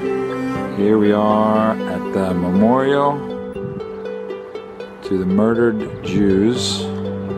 Here we are at the memorial to the murdered Jews.